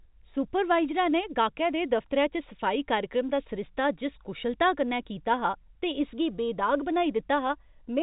सुपरवाइजरै ने गाह्कै दे दफतरै च सफाई कार्यक्रमें दा सरिस्ता जिस कुशलता कन्नै कीता हा ते इसगी बेदाग बनाई दित्ता हा,